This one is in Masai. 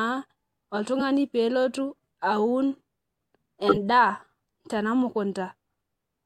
naa ooltungani pee elotu aun edaa tena mukunta,